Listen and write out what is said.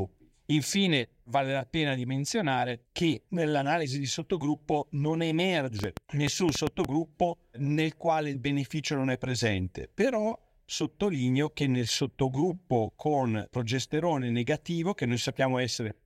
Infine, vale la pena di menzionare che nell'analisi di sottogruppo non emerge nessun sottogruppo nel quale il beneficio non è presente, però sottolineo che nel sottogruppo con progesterone negativo, che noi sappiamo essere